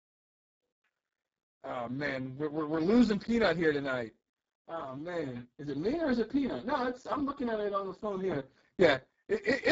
Oh man, we're, we're, we're losing Peanut here tonight. Oh man, is it me or is it Peanut? No, it's I'm looking at it on the phone here. Yeah, it, it,